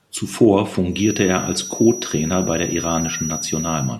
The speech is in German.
Zuvor fungierte er als Co-Trainer bei der iranischen Nationalmannschaft.